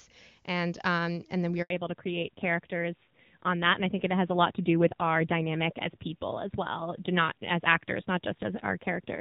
and um, and then we were able to create characters on that and I think it has a lot to do with our dynamic as people as well not as actors not just as our characters